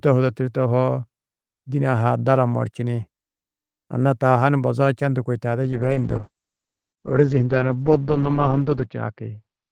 tohudo tohoo dîne-ã ha adala morčini, anna taa ha mbozoo čendu kôi taa du yiebyindú, ôrozi hundã bu du numa hundu du činaki,